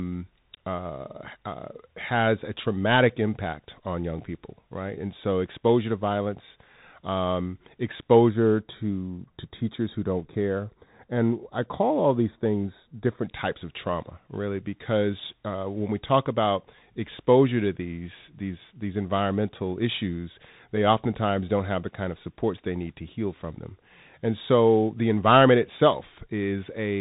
uh, uh has a traumatic impact on young people, right? And so exposure to violence, um, exposure to, to teachers who don't care, and I call all these things different types of trauma, really, because uh, when we talk about exposure to these these these environmental issues, they oftentimes don't have the kind of supports they need to heal from them. And so the environment itself is a